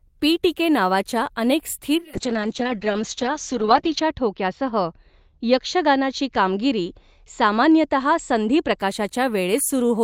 पीटिके नावाच्या अनेक स्थिर रचनांच्या ड्रम्सच्या सुरुवातीच्या ठोक्यासह यक्षगानाची कामगिरी सामान्यतहा संधिप्रकाशाच्या वेळेस सुरू